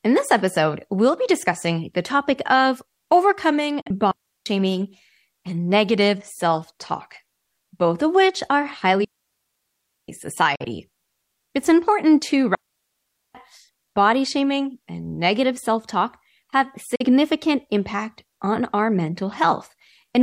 In this episode, we'll be discussing the topic of overcoming body shaming and negative self talk, both of which are highly today's society. It's important to body shaming and negative self talk have significant impact on our mental health, and